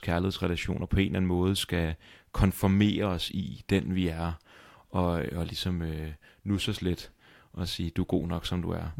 kærlighedsrelationer på en eller anden måde skal konformere os i den, vi er. Og, øh, og ligesom øh, nu så lidt og sige, du er god nok, som du er.